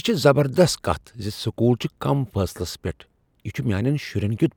چھ زبردست کتھ زِ سکول چھ کم فٲصلس پیٹھ یِہ چھ میانین شُرین کیُت